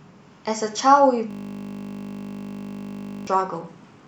as a child with struggle